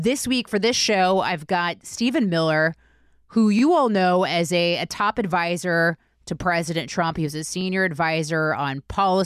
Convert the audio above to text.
this week for this show, I've got Stephen Miller, who you all know as a, a top advisor to President Trump. He was a senior advisor on policy